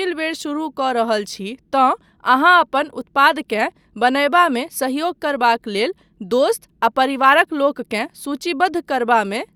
बेर शुरू कऽ रहल छी, तँ अहाँ अपन उत्पादकेँ बनयबामे सहयोग करबाक लेल दोस्त आ परिवारक लोककेँ सूचीबद्ध करबामे